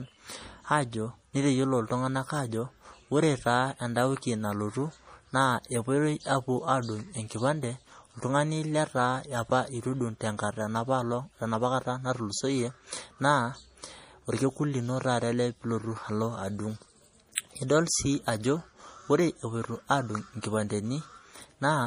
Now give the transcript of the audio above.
,nitayiolo iltunganak ajo ore taa enda wiki nalotu naa epoitoi apuo adung enkipante oltungani leitu edung tenapakata natulusoyie naa orkekun lino ele pee ilotu adung ,idol sii ajo ore epoito adung inkipanteni naa